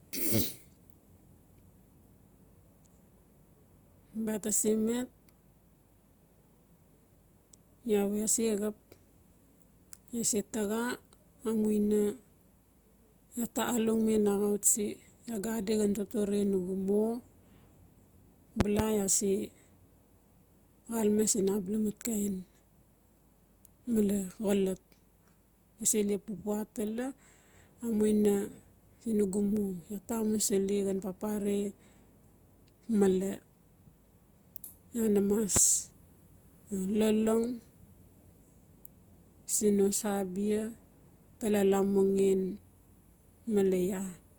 bia tase met iaa we se xap iaa se taxa amuina iaa ta alongmen axau tsi iaa ga adi xan totore nugu mo. Bala iaa se xalame siin abala mat kain male xolot iaa sela pupua atala amuina siin nugu mo iaa ta amusili xan papare male iaa namas lolong siiin no sa abia lalamua ngen male iaa.